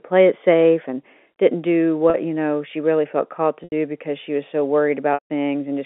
play it safe and didn't do what, you know, she really felt called to do because she was so worried about things and just